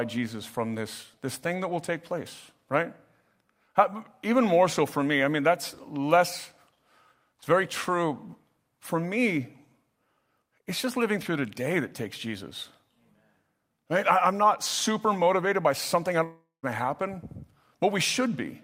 Jesus from this, this thing that will take place, right? How, even more so for me. I mean, that's less, it's very true. For me, it's just living through the day that takes Jesus. Right? I, am not super motivated by something. I going to happen, but we should be.